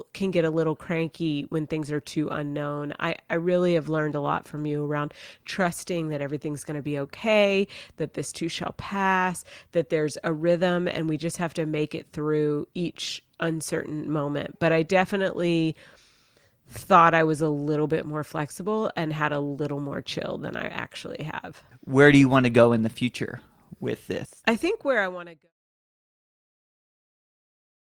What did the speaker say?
can get a little cranky when things are too unknown. I, I really have learned a lot from you around trusting that everything's going to be okay, that this too shall pass, that there's a rhythm, and we just have to make it through each uncertain moment. But I definitely thought I was a little bit more flexible and had a little more chill than I actually have. Where do you want to go in the future? with this. I think where I want to go with it now, it's it's